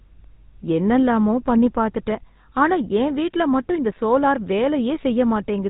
என்னெல்லாமோ பண்ணி பாத்துட்டேன் ஆனா என் வீட்ல மட்டும் இந்த சோலார் வேலையே செய்ய மாட்டேங்குது.